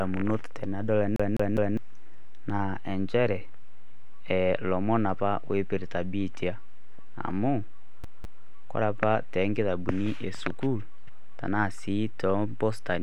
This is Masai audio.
indamunot tenadol ena, naa enjere, e ilomon apa oipirta biitia. Amu, kore apa tenkitabuni esukuul, tanaa si tompostani